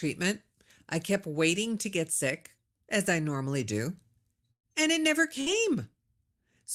treatment. I kept waiting to get sick, as I normally do, and it never came. So